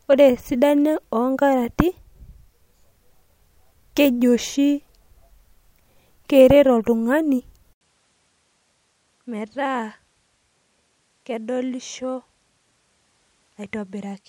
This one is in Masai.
ore esdano oo nkarati naa keji oshi keret oltung'ani metaa kedolisho aitobiraki